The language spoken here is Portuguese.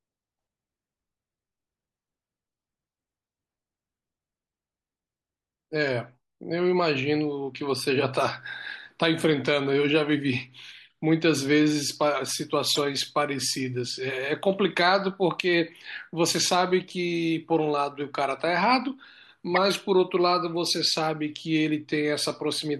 É, eu imagino o que você já está tá enfrentando. Eu já vivi muitas vezes pa- situações parecidas. É, é complicado porque você sabe que, por um lado, o cara está errado, mas, por outro lado, você sabe que ele tem essa proximidade